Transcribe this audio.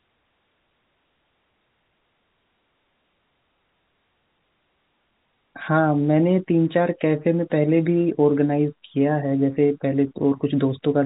हाँ मैंने तीन चार कैफे में पहले भी ऑर्गेनाइज किया है जैसे पहले तो और कुछ दोस्तों का